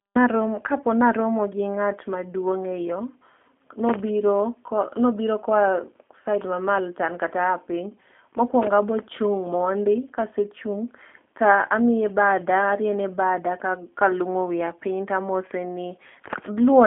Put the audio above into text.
Naromo, kapo naromo gi ng'at maduong' e yo, nobiro ko, nobiro koa side mamalo to an kata aa piny. Mokwongo abrochung mondi, ta amiye bada, ariene bada kalung'o wiya piny tamose ni, luwore